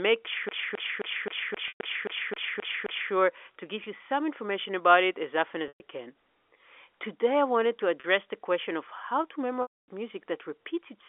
make sure to give you some information about it as often as I can. Today, I wanted to address the question of how to memorize music that repeats